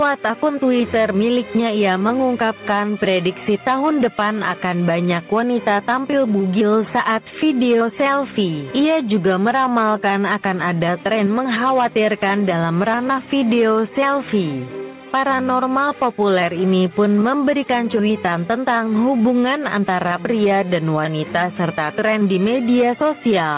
Lewat akun Twitter miliknya ia mengungkapkan prediksi tahun depan akan banyak wanita tampil bugil saat video selfie. Ia juga meramalkan akan ada tren mengkhawatirkan dalam ranah video selfie paranormal populer ini pun memberikan cuitan tentang hubungan antara pria dan wanita serta tren di media sosial.